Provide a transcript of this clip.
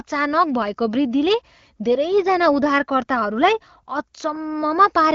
अचानक भएको वृद्धिले धेरैजना उधारकर्ताहरूलाई अचम्ममा